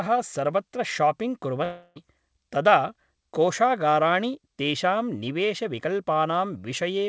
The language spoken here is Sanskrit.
सर्वत्र शापिङ्ग् कुर्वन्ति तदा कोषागाराणि तेषां निवेशविकल्पानां विषये